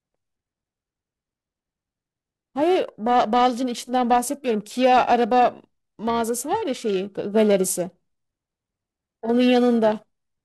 Hayır ba Bağlıcı'nın içinden bahsetmiyorum. Kia araba mağazası var ya şeyi ga- galerisi. Onun yanında.